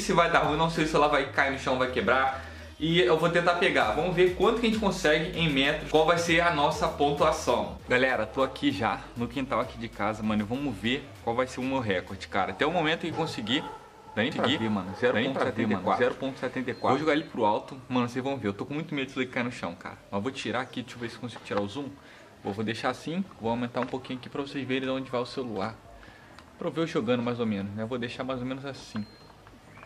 se vai dar ruim, não sei se o celular vai cair no chão, vai quebrar e eu vou tentar pegar. Vamos ver quanto que a gente consegue em metros, qual vai ser a nossa pontuação. Galera, tô aqui já no quintal aqui de casa, mano, vamos ver qual vai ser o meu recorde, cara. Até o momento que consegui, dá nem pra ver, mano, 0.74. Vou jogar ele pro alto, mano, vocês vão ver, eu tô com muito medo de ele cair no chão, cara. Mas vou tirar aqui, deixa eu ver se consigo tirar o zoom vou deixar assim, vou aumentar um pouquinho aqui pra vocês verem de onde vai o celular. Pra eu ver eu jogando mais ou menos, né? Vou deixar mais ou menos assim.